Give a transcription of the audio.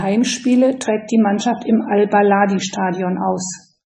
Heimspiele trägt die Mannschaft im al-Baladi-Stadion aus.